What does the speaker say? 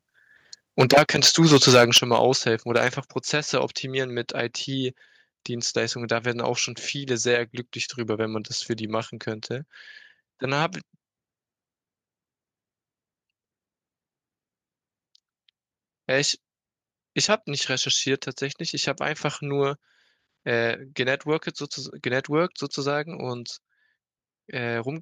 Und da kannst du sozusagen schon mal aushelfen oder einfach Prozesse optimieren mit IT-Dienstleistungen. Da werden auch schon viele sehr glücklich drüber, wenn man das für die machen könnte. Dann habe ich Ich habe nicht recherchiert tatsächlich. Ich habe einfach nur äh, genetworked, sozu genetworked sozusagen und äh,